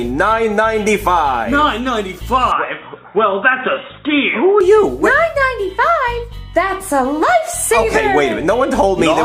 $9.95. $9.95? Well, that's a steal. Who are you? $9.95? That's a lifesaver! Okay, wait a minute. No one told me Nine